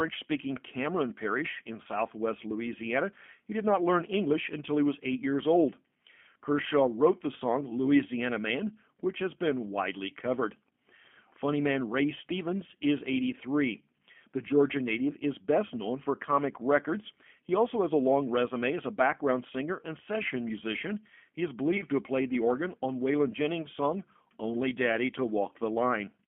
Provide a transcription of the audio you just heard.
French speaking Cameron Parish in southwest Louisiana, he did not learn English until he was eight years old. Kershaw wrote the song Louisiana Man, which has been widely covered. Funny man Ray Stevens is 83. The Georgia native is best known for comic records. He also has a long resume as a background singer and session musician. He is believed to have played the organ on Waylon Jennings' song Only Daddy to Walk the Line.